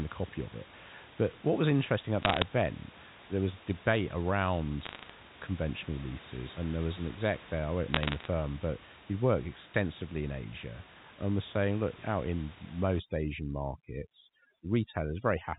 a copy of it. But what was interesting at that event, there was debate around conventional leases. And there was an exec there, I won't name the firm, but he'd worked extensively in Asia and was saying, look, out in most Asian markets, retailers are very